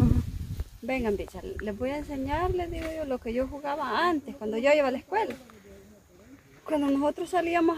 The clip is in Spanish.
Vengan, bichas, les voy a enseñar, les digo yo, lo que yo jugaba antes, cuando yo iba a la escuela. Cuando nosotros salíamos